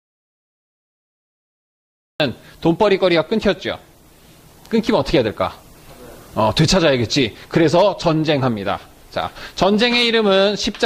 얘기하면은 돈벌이거리가 끊겼죠. 끊기면 어떻게 해야 될까? 어, 되찾아야겠지. 그래서 전쟁합니다. 자, 전쟁의 이름은 십자군